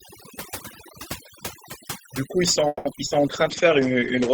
Du coup, ils sont, ils sont en train de faire une, une